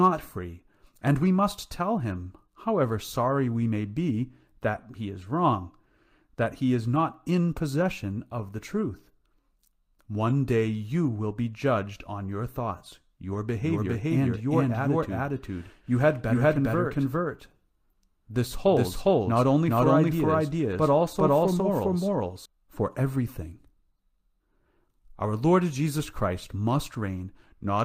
not free, and we must tell him, however sorry we may be, that he is wrong, that he is not in possession of the truth. One day you will be judged on your thoughts your behavior, and your attitude, you had better convert. This holds not only for ideas, but also for morals, for everything. Our Lord Jesus Christ must reign not